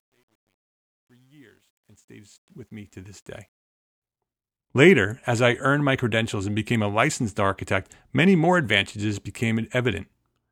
stayed with me f- for years and stays with me to this day. Later, as I earned my credentials and became a licensed architect, many more advantages became evident.